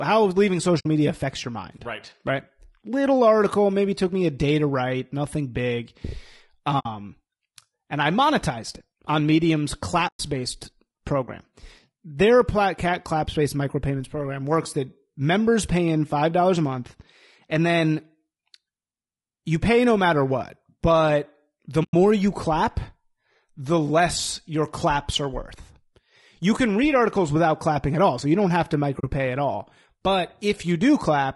how leaving social media affects your mind. Right. Right. Little article, maybe took me a day to write. Nothing big. Um, and I monetized it on Medium's Claps based program their Platcat Cat Clapspace micropayments program works that members pay in five dollars a month, and then you pay no matter what. But the more you clap, the less your claps are worth. You can read articles without clapping at all, so you don't have to micropay at all. But if you do clap,